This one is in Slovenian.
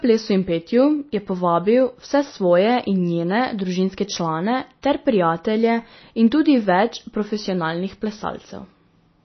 plesu in petju je povabil vse svoje in njene družinske člane ter prijatelje in tudi več profesionalnih plesalcev.